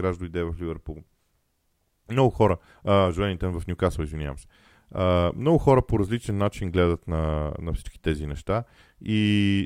играч дойде в Ливърпул. Много хора, Жуелинтън в Нюкасъл, извинявам се. А, много хора по различен начин гледат на, на всички тези неща и